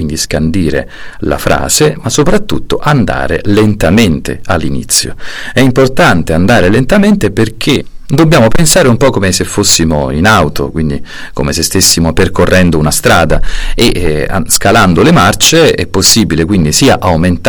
quindi scandire la frase, ma soprattutto andare lentamente all'inizio. È importante andare lentamente perché Dobbiamo pensare un po' come se fossimo in auto, quindi come se stessimo percorrendo una strada e eh, scalando le marce è possibile quindi sia aumentare